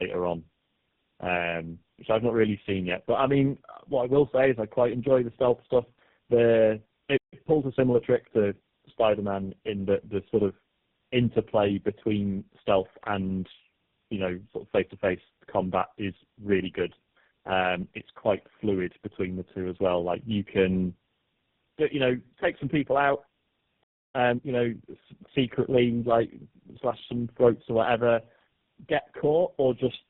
later on um, which I've not really seen yet. But I mean, what I will say is I quite enjoy the stealth stuff. The it pulls a similar trick to Spider-Man in that the sort of interplay between stealth and you know sort of face-to-face combat is really good. Um, it's quite fluid between the two as well. Like you can, you know, take some people out, um, you know, s- secretly, like slash some throats or whatever get caught or just